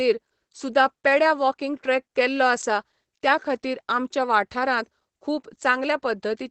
सुदा पेड्या walking track केल्लो आसा त्या खातीर आमच्या वाठारांत खूब चांगल्या पद्दतीचे